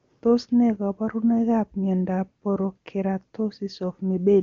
Tos ne kaborunoikab miondop porokeratosis of mibelli